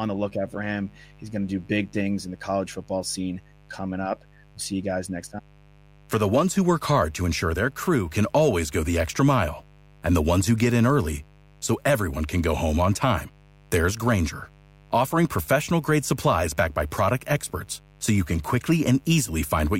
the lookout for him. He's going to do big things in the college football scene coming up. We'll see you guys next time. For the ones who work hard to ensure their crew can always go the extra mile, and the ones who get in early so everyone can go home on time, there's Grainger, offering professional grade supplies backed by product experts so you can quickly and easily find what